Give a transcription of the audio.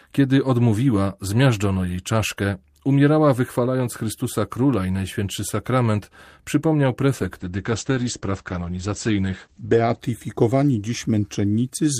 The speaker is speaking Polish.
Kiedy odmówiła, zmiażdżono jej czaszkę. Umierała wychwalając Chrystusa Króla i Najświętszy Sakrament, przypomniał prefekt dykasterii spraw kanonizacyjnych. Beatyfikowani dziś męczennicy